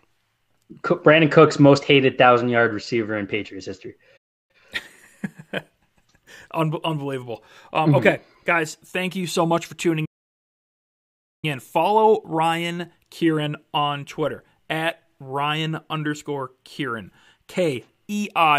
Brandin Cooks' most hated thousand yard receiver in Patriots history. Un- unbelievable. Um, mm-hmm. Okay, guys, thank you so much for tuning in. Follow Ryan Keiran on Twitter at Ryan underscore Keiran, K E I